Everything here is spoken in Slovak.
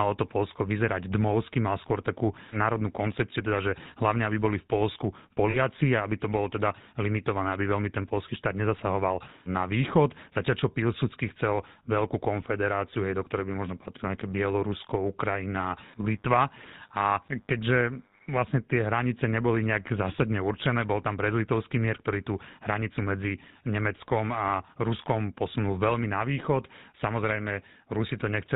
malo to Polsko vyzerať. Dmovsky mal skôr takú národnú koncepciu, teda, že hlavne, aby boli v Polsku Poliaci a aby to bolo teda limitované, aby veľmi ten polský štát nezasahoval na východ. Zatiaľ, čo Pilsudský chcel veľkú konfederáciu, hej, do ktorej by možno patrilo nejaké Bielorusko, Ukrajina, Litva. A keďže vlastne tie hranice neboli nejak zásadne určené. Bol tam brezlitovský mier, ktorý tú hranicu medzi Nemeckom a Ruskom posunul veľmi na východ. Samozrejme, Rusi to nechceli